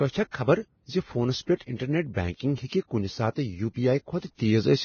تۄہہ چھا خبر ز فونس پیٹھ انٹرنیٹ بینکنگ ہیٚکہ کنٗہ ساتہٕ یو پی آٮٔی کھۄتہٕ تیز